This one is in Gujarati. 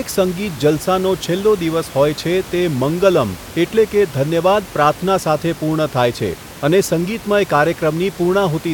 સંગીત જલસાનો છેલ્લો દિવસ હોય છે તે મંગલમ એટલે કે ધન્યવાદ પ્રાર્થના સાથે પૂર્ણ થાય છે અને સંગીતમય કાર્યક્રમની પૂર્ણાહૂતિ